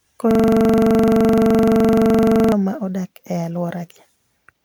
Kony joma odak e alworagi.